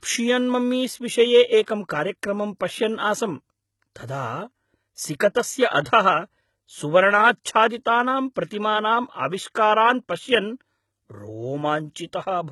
Egyptian mummies विषये एकं कार्यक्रमम् पश्यन् आसं तदा सिकतस्य अधः सुवर्णाच्छादितानां प्रतिमानाम् आविष्कारान् पश्यन् रोमाञ्चितः